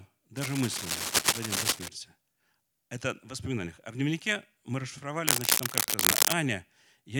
даже мысленно, за день до смерти. Это в воспоминаниях. А в дневнике мы расшифровали, значит, там как сказано, Аня, я